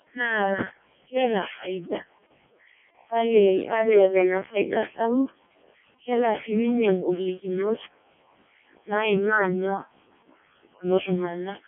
na keeta faida na ore eeta kunabfaida sapukbkeeta sinye ngolikinot